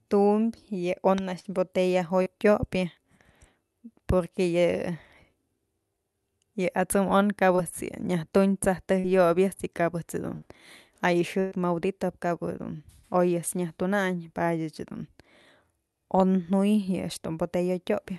tumbyë yë on a'ax botella jotyë tyopyë poruqe yë at'sëm on kap ëjt's yë nyajtunë 't'saj tëjk yobyë ¨]ejt's y kabë ëjt's ayxëb mëwëdytëp kap jedun oy ëjt's dun nyaj tunayn padyë ëch dun on juy yë a'ax dun botella jotyë tyopyë.